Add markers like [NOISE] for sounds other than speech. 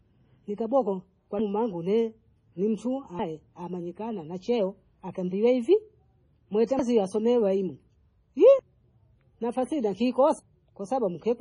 nikaboko kwa muma angu ni mtu ambaye amenikana na cheo, akambia hivi, muita mkazi asomee uaimu, [HESITATION] nafasi hii dakikosa kwa sabu amke